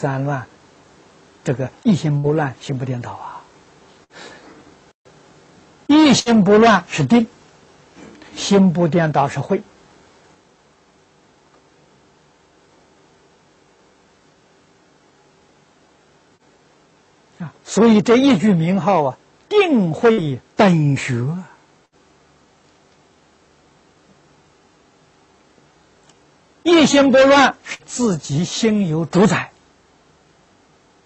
散乱。这个一心不乱，心不颠倒啊！一心不乱是定，心不颠倒是慧啊！所以这一句名号啊，定慧等学。一心不乱是自己心有主宰。